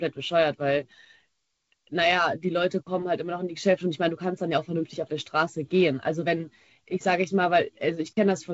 bescheuert, weil, naja, die Leute kommen halt immer noch in die Geschäfte und ich meine, du kannst dann ja auch vernünftig auf der Straße gehen. Also wenn, ich sage ich mal, weil, also ich kenne das von